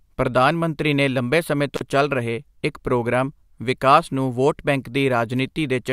ਪ੍ਰਧਾਨ ਮੰਤਰੀ ਨੇ ਲੰਬੇ ਸਮੇਂ ਤੋਂ ਚੱਲ ਰਹੇ, ਇੱਕ ਪ੍ਰੋਗਰਾਮ ਵਿਕਾਸ ਨੂੰ ਵੋਟ ਬੈਂਕ ਦੀ ਰਾਜਨੀਤੀ ਦੇ